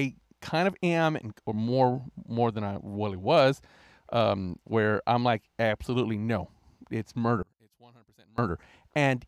kind of am, and, or more more than I really was, um, where I'm like, absolutely no, it's murder. It's 100% murder. And